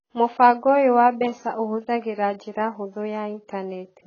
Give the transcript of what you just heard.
Mũbango ũyũ wa mbeca ũhũthagĩra njĩra hũthũ ya intaneti